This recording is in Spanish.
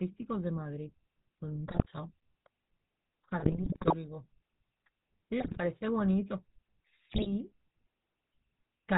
artísticos de Madrid. Pues nunca he estado. Jardín histórico. Oye, me parece bonito. Sí,